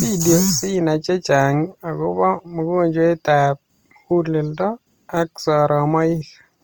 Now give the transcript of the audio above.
video si nai chechang agobaa mongojwent ab mugulledo ak soromaik